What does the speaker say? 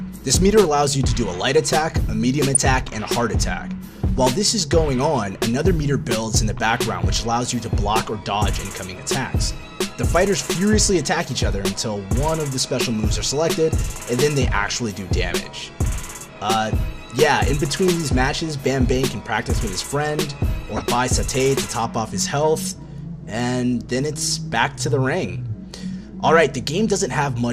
This meter allows you to do a light attack, a medium attack, and a hard attack. While this is going on, another meter builds in the background which allows you to block or dodge incoming attacks. The fighters furiously attack each other until one of the special moves are selected, and then they actually do damage. Uh, yeah, in between these matches, Bam Bang can practice with his friend, or buy satay to top off his health, and then it's back to the ring. Alright, the game doesn't have